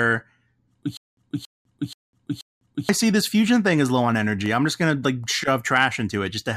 see this fusion thing is low on energy. I'm just gonna like shove trash into it just to